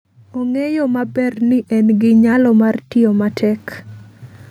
Ong'eyo maber ni en gi nyalo mar tiyo matek.